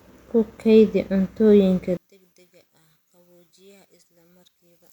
Ku kaydi cuntooyinka degdega ah qaboojiyaha isla markiiba.